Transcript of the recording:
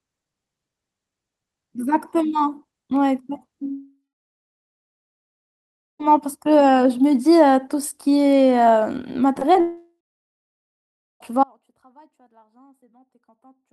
Exactement. Ouais, exactement. parce que euh, je me dis, euh, tout ce qui est euh, matériel, tu vois.